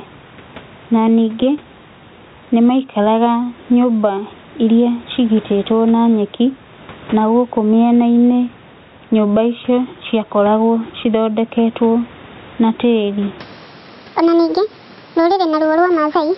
na ningĩ nĩ maikaraga nyũmba iria cigitĩtwo na nyeki, na gũkũ mĩena-inĩ nyũmba ciakoragwo cithondeketwo na tĩĩri. Ona ningĩ, rũrĩrĩ naruo rwa mathai,